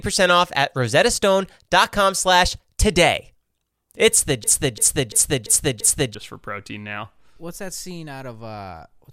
50% off at rosettastone.com slash today. It's the Just for protein now. What's that scene out of, uh, what